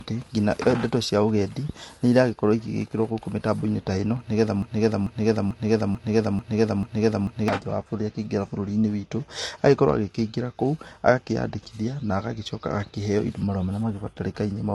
atĩ nginya ndeto cia ũgendi nĩ iragĩkorwo ĩgĩgĩkĩrwo gũkũ mĩtambo-inĩ ta ĩno, nĩgetha nja wa bũrũri akĩingĩra bũrũri-inĩ witũ, agĩkorwo agĩkĩingĩra kou agakĩyandĩkithia na agagĩcoka agakĩheo marũa marĩa magĩbatarĩkainie ma